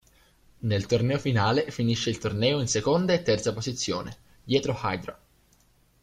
Nel torneo finale, finisce il torneo in seconda e terza posizione, dietro Hydra.